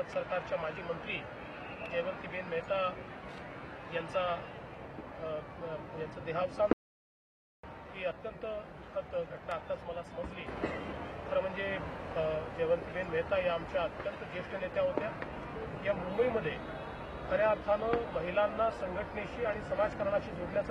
भारत सरकारच्या माजी मंत्री जयवंतीबेन मेहता यांचा यांचं देहावसान ही अत्यंत दुःखद घटना आत्ताच मला समजली खरं म्हणजे जयवंतीबेन मेहता या आमच्या अत्यंत ज्येष्ठ नेत्या होत्या या मुंबईमध्ये खऱ्या अर्थानं महिलांना संघटनेशी आणि समाजकारणाशी जोडण्याचं